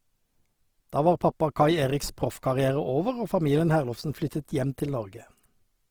Da var pappa Kai Eriks proffkarriere over, og familien Herlovsen flyttet hjem til Norge.